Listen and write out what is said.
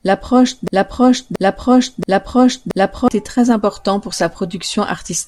L’approche été très important pour sa production artistique.